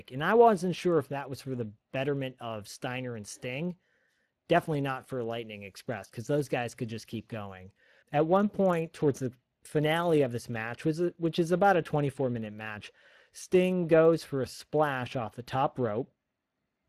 and i wasn't sure if that was for the betterment of steiner and sting definitely not for Lightning Express because those guys could just keep going. At one point towards the finale of this match, was which is about a 24 minute match, Sting goes for a splash off the top rope